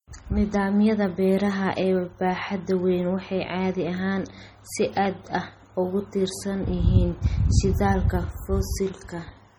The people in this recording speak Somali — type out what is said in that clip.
Nidaamyada beeraha ee baaxadda weyn waxay caadi ahaan si aad ah ugu tiirsan yihiin shidaalka fosilka.